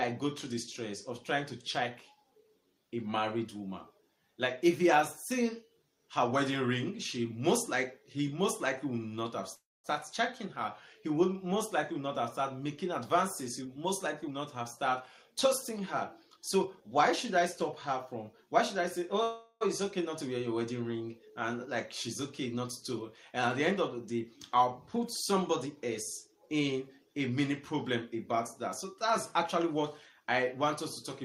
go through the stress of trying to check a married woman? Like, if he has seen her wedding ring, she most like he most likely will not have started checking her. He will most likely will not have started making advances. He most likely will not have started trusting her. So why should I stop her from? Why should I say, oh, it's okay not to wear your wedding ring, and like she's okay not to? And at the end of the day, I'll put somebody else in a mini problem about that. So that's actually what I want us to talk